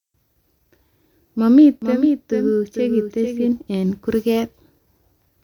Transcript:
Mamite tuguk chekitesyi eng kurget